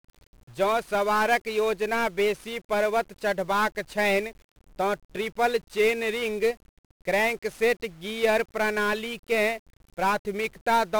जँ सवारक योजना बेसी पर्वत चढ़बाक छनि तँ triple chain ring crankset gear प्रणालीकेँ प्राथमिकता